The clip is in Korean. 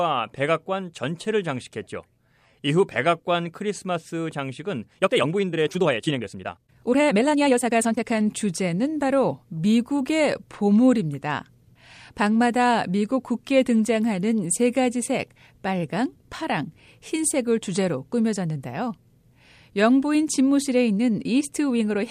백악관 전체를 장식했죠. 이후 백악관 크리스마스 장식은 역대 영부인들의 주도하에 진행됐습니다. 올해 멜라니아 여사가 선택한 주제는 바로 미국의 보물입니다. 방마다 미국 국기에 등장하는 세 가지 색, 빨강, 파랑, 흰색을 주제로 꾸며졌는데요. 영부인 집무실에 있는 이스트 윙으로